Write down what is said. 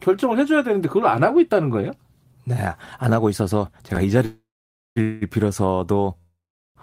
결정을 해줘야 되는데 그걸 안 하고 있다는 거예요? 네, 안 하고 있어서 제가 이 자리를 빌어서도